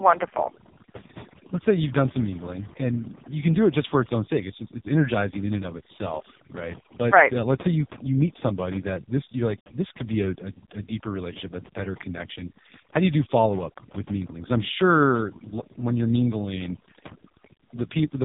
wonderful let's say you've done some mingling, and you can do it just for its own sake it's just it's energizing in and of itself right but right. Uh, let's say you you meet somebody that this you're like this could be a, a, a deeper relationship a better connection how do you do follow-up with mingling because i'm sure l- when you're mingling the people the